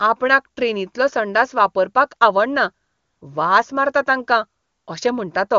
आपणाक ट्रेनींतलो संडास वापरपाक आवडना, "वास मारता तांकां" अशें म्हणटा तो.